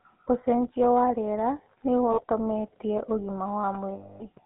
Ũcenjia wa rĩera nĩũhotometie ũgima wa mwĩrĩ